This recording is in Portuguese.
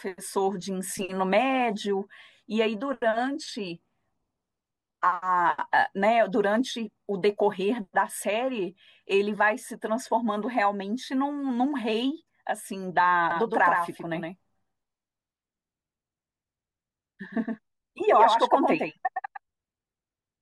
professor de ensino médio, e aí durante a, a- né, durante o decorrer da série, ele vai se transformando realmente num, num rei assim da, do tráfico, né? E eu acho que eu contei.